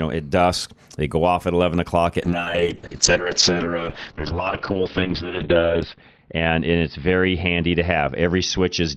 know at dusk. They go off at eleven o'clock at night, et cetera, et cetera. There's a lot of cool things that it does, and, and it's very handy to have. Every switch is